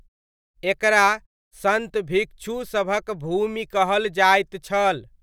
एकरा सन्त भिक्षु सभक भूमि कहल जाइत छल।